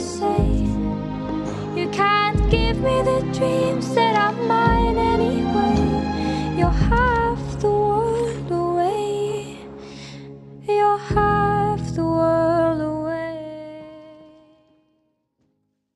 say? You can't give me the dreams that I might.